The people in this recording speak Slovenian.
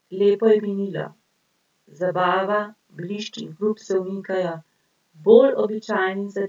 Lepo je minilo, zabava, blišč in hrup se umikajo bolj običajnim